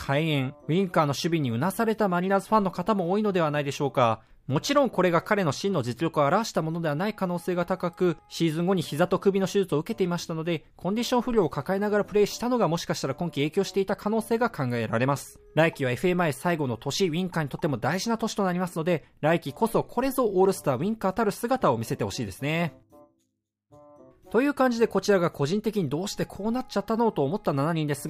開演、ウィンカーの守備にうなされたマリナーズファンの方も多いのではないでしょうか。もちろんこれが彼の真の実力を表したものではない可能性が高く、シーズン後に膝と首の手術を受けていましたので、コンディション不良を抱えながらプレイしたのがもしかしたら今季影響していた可能性が考えられます。来季は FA 前最後の年、ウィンカーにとっても大事な年となりますので、来季こそこれぞオールスターウィンカーたる姿を見せてほしいですね。という感じでこちらが個人的にどうしてこうなっちゃったのと思った7人です